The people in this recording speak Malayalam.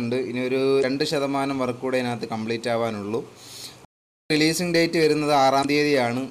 ഇനി ഒരു രണ്ട് ശതമാനം വർക്ക് കൂടെ ഇതിനകത്ത് കംപ്ലീറ്റ് ആവാനുള്ളൂ റിലീസിംഗ് ഡേറ്റ് വരുന്നത് ആറാം തീയതിയാണ്